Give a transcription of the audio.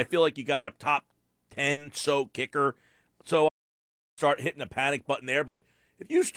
I feel like you got a top 10 so kicker. So start hitting the panic button there. But if you